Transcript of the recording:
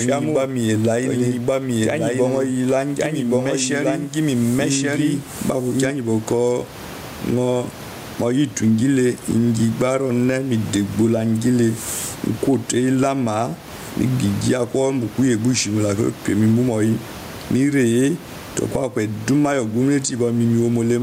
efimo tou eyen gba meye alayi le kya ngi niyo yelengi memi meshiri ngi gba aku kiya ari oone medagbo la ngile mokotoɔ iyilamaá shi aku owembukyoyoto gba ushimo gba opeamembu muɔyi meri ye ko aku edumalyo gomini te ba meyi me womole